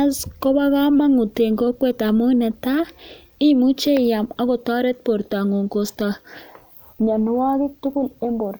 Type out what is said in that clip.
kobo komonut en kokwet amun ne taa: imuche iam agotoret bortang'ung kosto mianwogik tugul en borto.